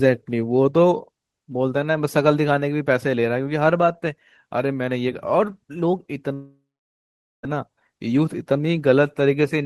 exactly exactly, वो तो बोलते हैं ना बस शक्ल दिखाने के भी पैसे ले रहा है क्योंकि हर बात पे अरे मैंने ये और लोग इतना ना यूथ इतनी गलत तरीके से